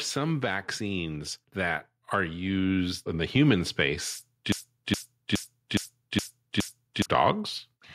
some vaccines that are used in the human space. Do dogs?